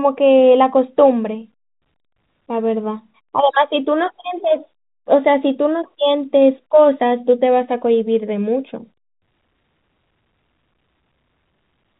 como que la costumbre, la verdad. Además, si tú no sientes, o sea, si tú no sientes cosas, tú te vas a cohibir de mucho.